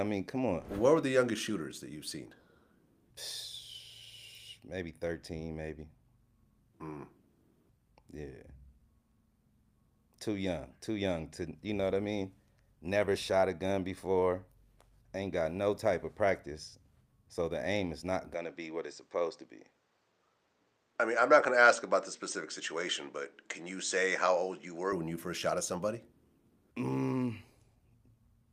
I mean, come on. What were the youngest shooters that you've seen? Maybe 13, maybe. Mm. Yeah. Too young. Too young to, you know what I mean? Never shot a gun before. Ain't got no type of practice. So the aim is not going to be what it's supposed to be. I mean, I'm not going to ask about the specific situation, but can you say how old you were when you first shot at somebody? Mm